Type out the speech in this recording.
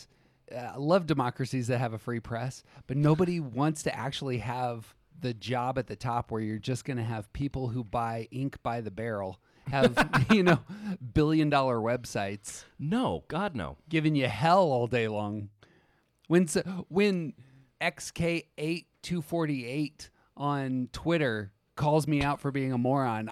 uh, I love democracies that have a free press, but nobody wants to actually have the job at the top where you're just going to have people who buy ink by the barrel have you know billion dollar websites no god no giving you hell all day long when when xk8248 on twitter calls me out for being a moron,